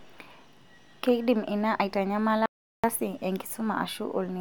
Keidim ina aitanyamala olkasi, enkisuma aashu olning'o.